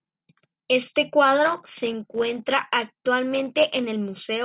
Este cuadro se encuentra actualmente en el museo